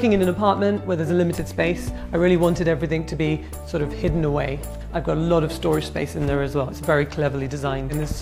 Working in an apartment where there's a limited space, I really wanted everything to be sort of hidden away. I've got a lot of storage space in there as well. It's very cleverly designed and there's